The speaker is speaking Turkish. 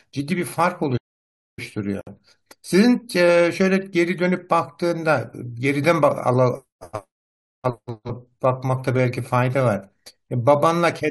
ciddi bir fark oluşturuyor. Sizin e, şöyle geri dönüp baktığında geriden ba- ala- alıp bakmakta belki fayda var. E, Babanla